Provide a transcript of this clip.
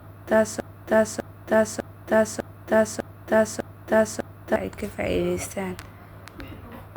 taaso kafaideysatan